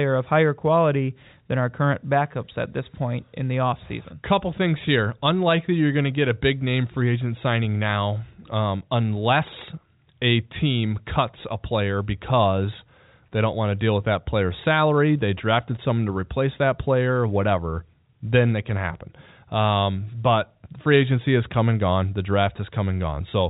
of higher quality than our current backups at this point in the offseason? Couple things here. Unlikely you're going to get a big name free agent signing now, um, unless a team cuts a player because they don't want to deal with that player's salary. They drafted someone to replace that player, whatever. Then it can happen. Um, but free agency has come and gone. The draft has come and gone. So